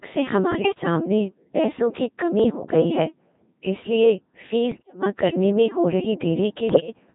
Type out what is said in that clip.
से हमारे सामने पैसों की कमी हो गई है, इसलिए फीस जमा करने में हो रही देरी के लिए